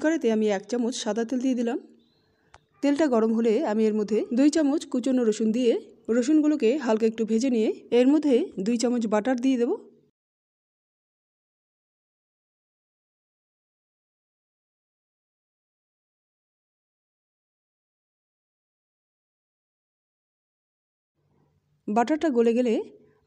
কড়াতে আমি এক চামচ সাদা তেল দিয়ে দিলাম তেলটা গরম হলে আমি এর মধ্যে দুই চামচ কুচনো রসুন দিয়ে রসুনগুলোকে হালকা একটু ভেজে নিয়ে এর মধ্যে দুই চামচ বাটার দিয়ে দেব বাটারটা গলে গেলে